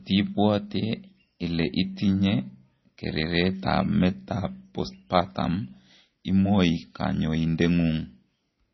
Kotiibwete ile itinye kereret ab met ab postpartum imwoi konyoindetng'ung'